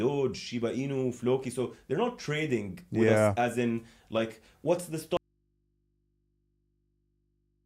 Doge, Shiba Inu, Floki, so they're not trading with yeah. us as in like what's the stop